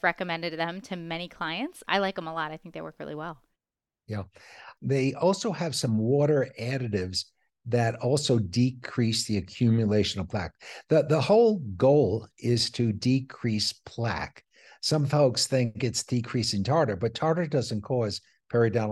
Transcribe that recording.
recommended them to many clients. I like them a lot. I think they work really well. Yeah. They also have some water additives that also decrease the accumulation of plaque. The, the whole goal is to decrease plaque. Some folks think it's decreasing tartar, but tartar doesn't cause periodontal